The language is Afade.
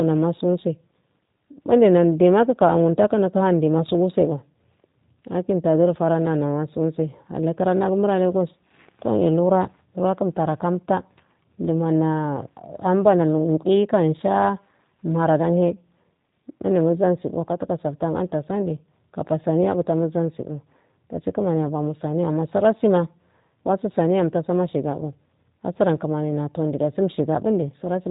namasun wuje wande de makku kahahu maka fduru k nama su wusego yakiadiri faga logos tuanhe lura ndu kam ta ambana nki kam shaa maradanhe kafa sanne gi kuman afomo wai sania nasisa wasu sania masua astan kuman sara suma